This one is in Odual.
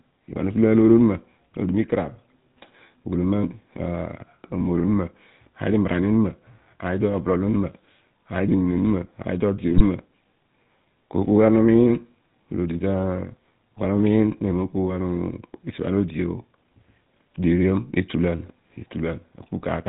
aneighboronuma umor unima either umaran onuma. either ode onuma. kooy kooy olo ana omiin kooy kooy lo ana umiin tesio bho ana odio deeriom etulan. etulan apu kaar